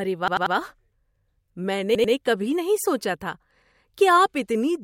ارے واہ! میں نے کبھی نہیں سوچا تھا کہ آپ اتنی